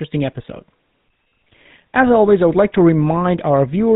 interesting episode. As always, I would like to remind our viewers